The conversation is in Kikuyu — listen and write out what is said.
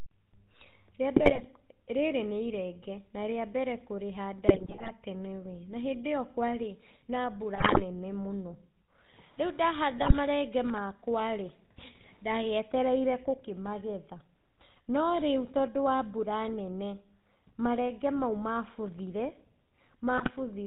Rĩa mbere rĩrĩ nĩ irenge, na rĩa mbere kũrĩhanda ĩ, nĩ gatene we na hĩndĩ ĩyo kwarĩ na mbura nene mũno. Rĩu ndahanda marenge makwa rĩ, ndagĩetereire gũkĩmagetha no rĩu tondũ wa mbura nene, marenge mau mabuthire, mabuthire